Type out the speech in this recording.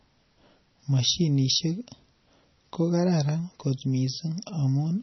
mashinisiek ii ko Kararan kot mising